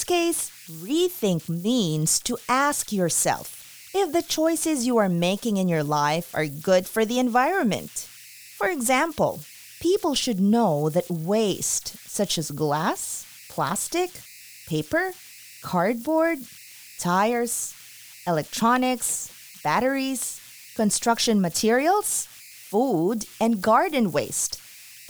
case, rethink means to ask yourself if the choices you are making in your life are good for the environment. For example, people should know that waste such as glass, plastic, paper, cardboard, tires, electronics, batteries, construction materials, food, and garden waste